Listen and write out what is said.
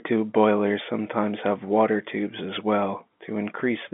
boilers sometimes have water-tubes as well, to increase the